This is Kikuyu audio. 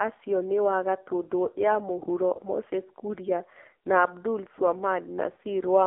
acio nĩ wa Gatũndũ ya mũhuro Moses Kuria, na Abdulswamad Nassir wa